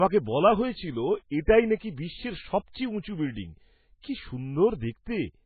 আমাকে বলা হয়েছিল এটাই নাকি বিশ্বের সবচেয়ে উঁচু বিল্ডিং। কি সুন্দর দেখতে!